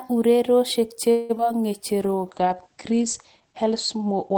ureryosiek che po ng'echerokap Chris Helmsworth